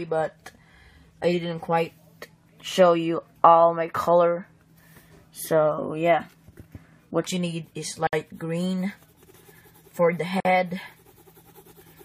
but I didn't quite show you all my color. So yeah, what you need is light green for the head.